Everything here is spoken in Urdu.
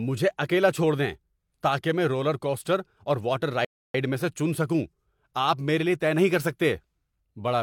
مجھے اکیلا چھوڑ دیں تاکہ میں رولر کوسٹر اور واٹر رائیڈ میں سے چن سکوں، آپ میرے لیے طے نہیں کر سکتے۔ (بڑا